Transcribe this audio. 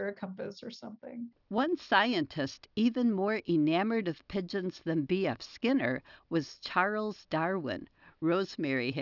or a compass or something. One scientist, even more enamored of pigeons than B.F. Skinner, was Charles Darwin. Rosemary